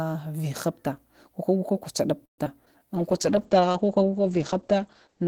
pupta, goka də ƙucufta, goka da vihufta